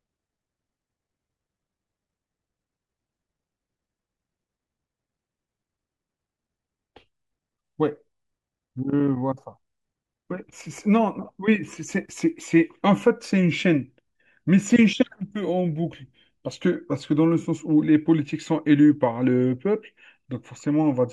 oui, je vois ça. Ouais, c'est- c'est- non, non, oui, c'est, c'est, c'est, c'est- en fait, c'est une chaîne. Mais c'est une chaîne un peu en boucle. Parce que, parce que dans le sens où les politiques sont élus par le peuple, donc forcément on va